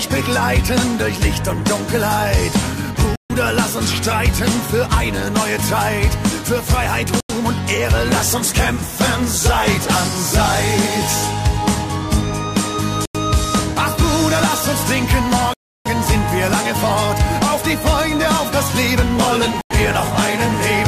begleiten durch Licht und Dunkelheit. Bruder, lass uns streiten für eine neue Zeit. Für Freiheit, Ruhm und Ehre, lass uns kämpfen, seid an wir noch einen Leben.